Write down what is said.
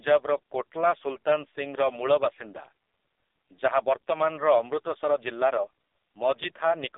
ପଞ୍ଜାବର କୋଟଲା ସୁଲତାନ ସିଂର ମୂଳ ବାସିନ୍ଦା, ଯାହା ବର୍ତ୍ତମାନର ଅମୃତସର ଜିଲ୍ଲାର ମଜିଥା